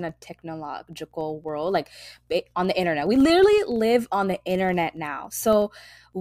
a technological world, like on the internet. We literally live on the internet now. So